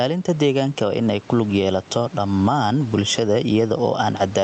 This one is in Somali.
Ilaalinta deegaanka waa in ay ku lug yeelato dhammaan bulshada iyada oo aan